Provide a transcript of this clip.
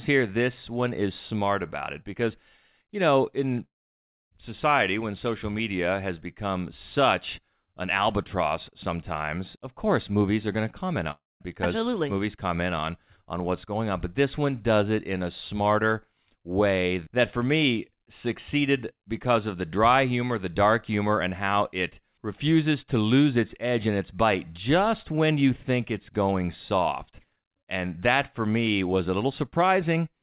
here, this one is smart about it because, you know, in society, when social media has become such an albatross sometimes, of course, movies are going to comment because Absolutely. movies comment on on what's going on. But this one does it in a smarter way that for me succeeded because of the dry humor, the dark humor, and how it refuses to lose its edge and its bite just when you think it's going soft. And that for me was a little surprising